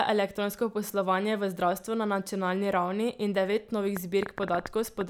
elektronsko poslovanje v zdravstvu na nacionalni ravni in devet novih zbirk podatkov s